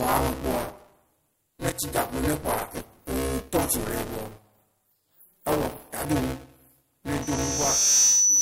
me kpoa, ne etsi dza ƒoe nene kpoa, etɔ zo lae kpoa, evɔ, yea ado nu. Ne edo nukua, yebe